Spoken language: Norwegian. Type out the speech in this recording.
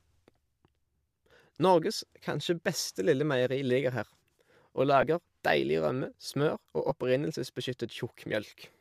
Norges kanskje beste lille meieri ligger her, og lager deilig rømme, smør og opprinnelsesbeskyttet tjukkmjølk.